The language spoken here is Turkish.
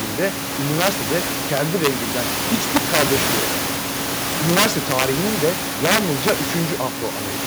girdiğinde üniversitede kendi renginden hiçbir kardeşi yoktu. Üniversite tarihinin de yalnızca 3. Afro-Amerikalısıydı